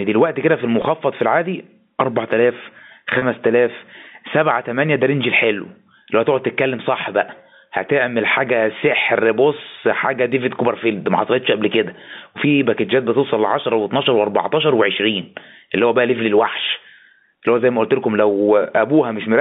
دلوقتي كده في المخفض في العادي 4000 5000 7 8 ده رينج الحلو لو هتقعد تتكلم صح بقى هتعمل حاجه سحر بص حاجه ديفيد كوبرفيلد ما حصلتش قبل كده وفي باكجات بتوصل ل 10 و12 و14 و20 اللي هو بقى ليفل الوحش اللي هو زي ما قلت لكم لو ابوها مش